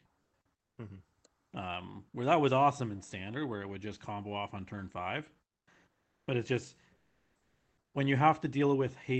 Mm-hmm. Um, where that was awesome in Standard, where it would just combo off on turn five. But it's just when you have to deal with hate